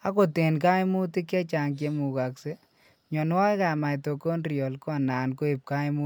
Akot eng' kaimutik chechang' chemukaksee, mionwogik ab mitochondrial konan koib kaimutik